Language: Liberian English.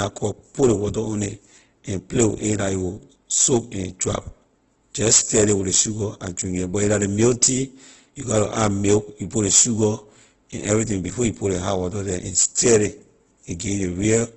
la cup put ley water on it and play with it la a will soak and drop just stir it with ley sugar I drink it but if la ley milk tea you gatto add milk you put ley sugar and everything before you put ley hot water the and stir it a give you ley real